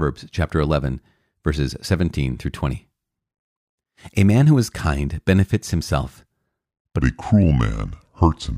Proverbs, chapter 11, verses 17 through 20. A man who is kind benefits himself, but a cruel man hurts